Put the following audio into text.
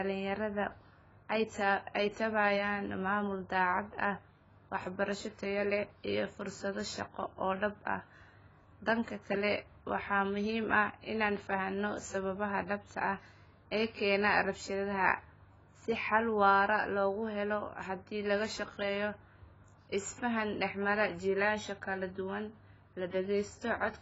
dainyarada ay tabayaan mamul dacad ah , waxbarashado taya leh iyo fursado shago oo dab ah, dankakale waxa muxiim ah inan fahano sawabaha dabta ah ee kena rabshadaha, si hal wara loguhelo hadhi lagashageyo isfahan dahmara jilasha jaladuwan ladagesto codka